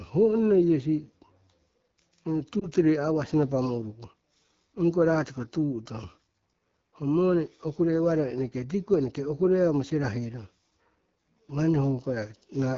Ho ong nei yesi tu, tri hours napamo uruku, ongiko ra tiko tu'tong. Ho moni okurewarong tikiko eneke okurewaherong, manni hoko